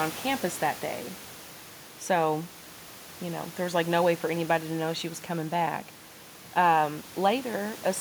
on campus that day. So, you know, there was like no way for anybody to know she was coming back. Um, later, a